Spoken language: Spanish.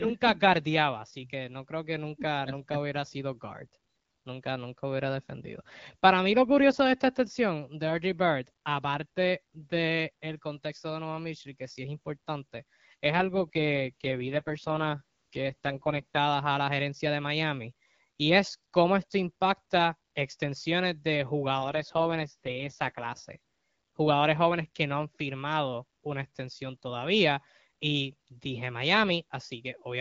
nunca guardiaba, así que no creo que nunca, nunca hubiera sido guard. Nunca, nunca hubiera defendido. Para mí lo curioso de esta extensión de Bird, aparte del el contexto de Nueva Mitchell, que sí es importante, es algo que, que vi de personas que están conectadas a la gerencia de Miami y es cómo esto impacta extensiones de jugadores jóvenes de esa clase, jugadores jóvenes que no han firmado una extensión todavía. Y dije Miami, así que